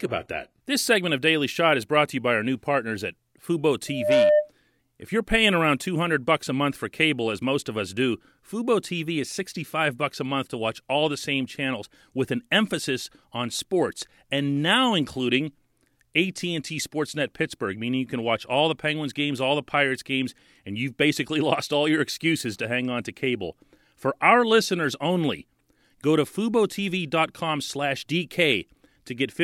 about that. This segment of Daily Shot is brought to you by our new partners at Fubo TV. If you're paying around 200 bucks a month for cable as most of us do, Fubo TV is 65 bucks a month to watch all the same channels with an emphasis on sports and now including AT&T SportsNet Pittsburgh, meaning you can watch all the Penguins games, all the Pirates games, and you've basically lost all your excuses to hang on to cable. For our listeners only, go to fubotv.com/dk to get